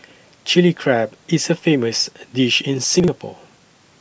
Chilli Crab is a famous a dish in Singapore